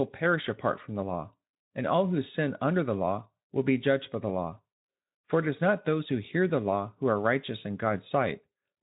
perish apart from the law, and all who sin under the law will be judged by the law. For it is not those who hear the law who are righteous in God's sight,